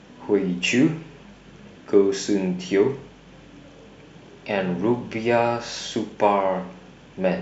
Hoey Choo Goh Soon Tioe and Rubiah Suparman